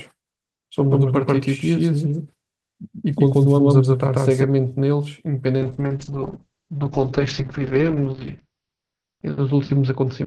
somos do partido X e, e continuamos a votar cegamente neles, independentemente do, do contexto em que vivemos e, e dos últimos acontecimentos.